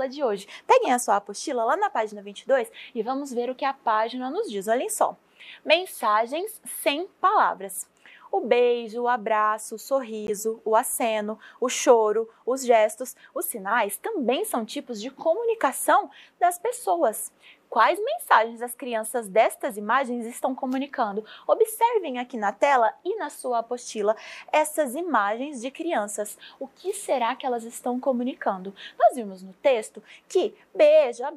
de hoje. Peguem a sua apostila lá na página 22 e vamos ver o que a página nos diz. Olhem só. Mensagens sem palavras. O beijo, o abraço, o sorriso, o aceno, o choro, os gestos, os sinais também são tipos de comunicação das pessoas quais mensagens as crianças destas imagens estão comunicando. Observem aqui na tela e na sua apostila essas imagens de crianças. O que será que elas estão comunicando? Nós vimos no texto que beijo,